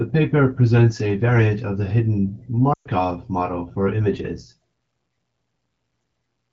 The paper presents a variant of a hidden Markov model for images.